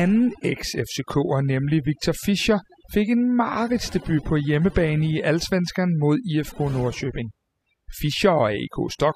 anden ex fcker nemlig Victor Fischer, fik en mareridsdebut på hjemmebane i Allsvenskan mod IFK Norrköping. Fischer og AK Stockholm